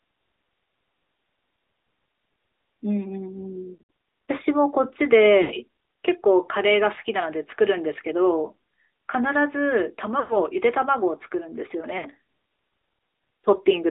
うんうんうん。私もこっちで結構カレーが好きなので作るんですけど、必ず卵、ゆで卵を作るんですよね。トッピング